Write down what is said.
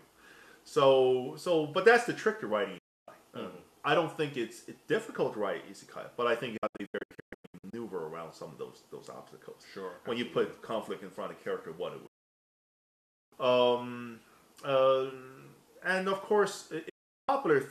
So, so, but that's the trick to writing Mm-hmm. I don't think it's, it's, difficult to write isekai, but I think you have to be very careful when you maneuver around some of those those obstacles. Sure. When absolutely. you put conflict in front of a character, what would Um, uh, and of course, it's popular